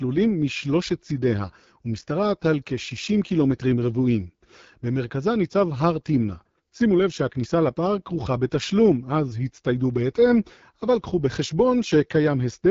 תלולים משלושת צידיה, ומשתרעת על כ-60 קילומטרים רבועים. במרכזה ניצב הר תמנע. שימו לב שהכניסה לפארק כרוכה בתשלום, אז הצטיידו בהתאם, אבל קחו בחשבון שקיים הסדר